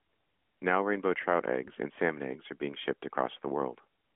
Now rainbow trout eggs and salmon eggs were being shipped across the world.